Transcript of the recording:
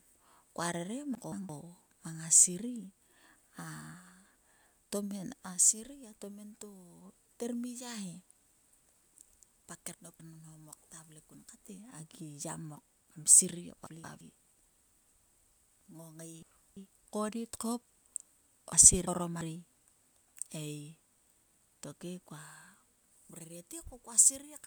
kua rere mang a serei krere kle kar mar ktua vavle he kua rere mang a serei ko a serei a tomen to ther mi ya he nop a kernonhomok ta vle kun kat e, a gi ya mok a serei ka vle kngongai konnit hop orom a serei ei tokhe kua rere ko kua serei